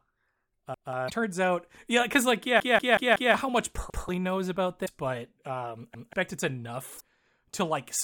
uh turns out yeah because like yeah like i don't know how much pearly knows about but um i expect it's enough to like